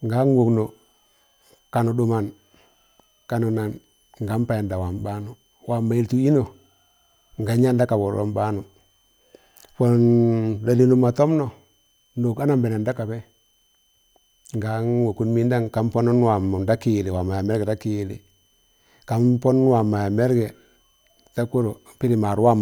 ngan wọknọ kanụ ɗụmnan, kanụ nan, ngan payịn da wam ɓaanu wam mọ yịltụ ịnọ ngam yaan da kaba wụrọm baanu pọn lalịnụm mọ tọmnọ, na wọk ananbẹẹnan da kabẹị ngan wọkụn mịndan kan pọnụm wam mọn dakị yịllị wanọ yaaz mẹrgẹ da kịlyịlị, kan pọnụn waan mọ yaaz mẹrgẹ da kọrọ tị pịrị maaɗwam